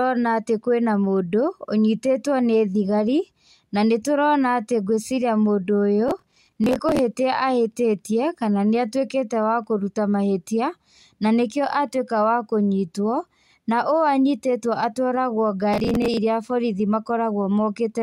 atĩ kwĩna mũndũ, ũnyitĩtwo nĩ thigari, nanĩtũrona atĩ ngwĩciria mũndũ ũyũ, nĩkũhĩtia ahĩtĩtie, kana nĩatwĩkĩte wa kũruta mahĩtia, nanĩkĩo atuĩka wa kũnyitwo, na ũũ anyitĩtwo atwaragwo ngari-inĩ iria borithi makoragwo mokĩte